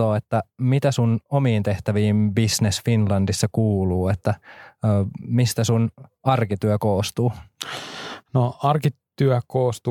että mitä sun omiin tehtäviin Business Finlandissa kuuluu, että mistä sun arkityö koostuu? No arki, työ koostuu